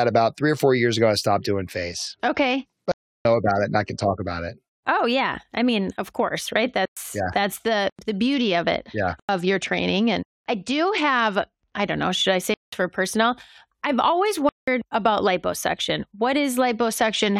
about three or four years ago. I stopped doing face. Okay. But know about it and I can talk about it. Oh yeah. I mean, of course, right? That's yeah. that's the the beauty of it yeah. of your training. And I do have, I don't know, should I say for personnel? I've always wondered about liposuction. What is liposuction?